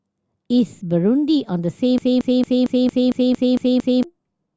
is Burundi on the same